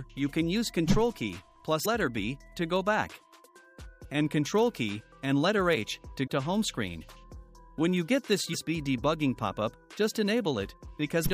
you can use Control key plus letter B to go back, and Control key and letter H to to home screen. When you get this USB debugging pop-up, just enable it, because